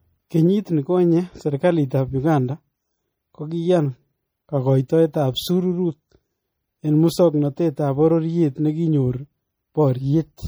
Kenyit nikonye serikaaliitab Uganda kokiyaan kakoitoetab syuuruut en musoknotetab bororyet nekinyoor baryeet